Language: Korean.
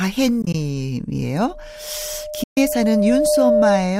곽다혜님이에요. 김혜사는 윤수 엄마예요.